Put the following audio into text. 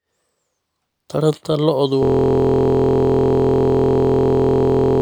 Taranta lo'du